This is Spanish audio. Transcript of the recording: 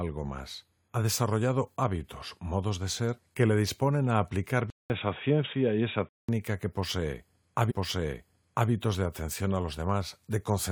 algo más ha desarrollado hábitos, modos de ser, que le disponen a aplicar bien esa ciencia y esa técnica que posee, hábitos de atención a los demás, de